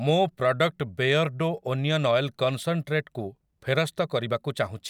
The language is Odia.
ମୁଁ product Beardo onion oil concentrate କୁ ଫେରସ୍ତ କରିବାକୁ ଚାହୁଁଛି ।